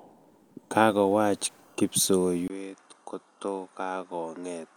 Kagowaach kipsoywet kotogagongetech